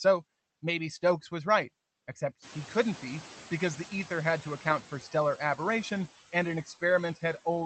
So maybe Stokes was right, except he couldn't be, because the ether had to account for stellar aberration, and an experiment had